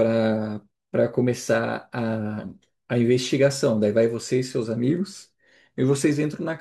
para para começar a, a investigação. Daí vai você e seus amigos, e vocês entram na